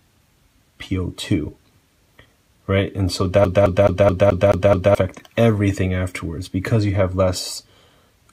PO2, right? And so that's affect everything afterwards because you have less